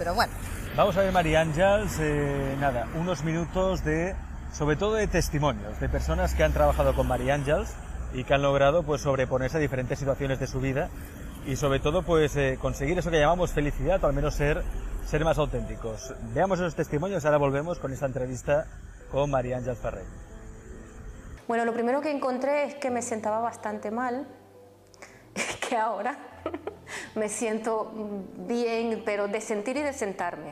pero bueno. Vamos a ver, María Ángels, eh, nada, unos minutos de, sobre todo de testimonios, de personas que han trabajado con María Ángels y que han logrado pues sobreponerse a diferentes situaciones de su vida y sobre todo pues eh, conseguir eso que llamamos felicidad o al menos ser, ser más auténticos. Veamos esos testimonios, ahora volvemos con esta entrevista con María Ángel Bueno, lo primero que encontré es que me sentaba bastante mal, que ahora me siento bien, pero de sentir y de sentarme